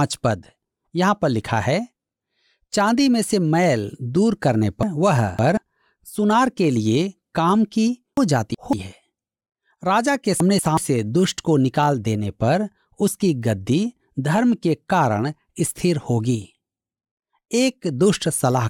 पांच पद यहां पर लिखा है चांदी में से मैल दूर करने पर वह सुनार के लिए काम की हो जाती है राजा के सामने से दुष्ट को निकाल देने पर उसकी गद्दी धर्म के कारण स्थिर होगी एक दुष्ट